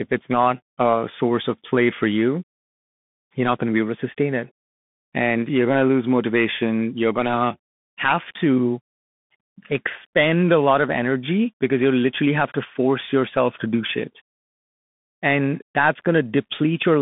if it's not a source of play for you, you're not going to be able to sustain it. And you're going to lose motivation. You're going to have to expend a lot of energy because you literally have to force yourself to do shit. And that's going to deplete your